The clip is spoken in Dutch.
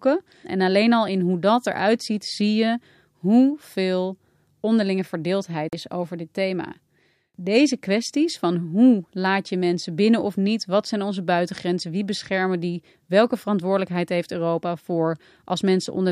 En alleen al in hoe dat eruit ziet, zie je hoeveel onderlinge verdeeldheid is over dit thema. Deze kwesties van hoe laat je mensen binnen of niet, wat zijn onze buitengrenzen, wie beschermen die, welke verantwoordelijkheid heeft Europa voor als mensen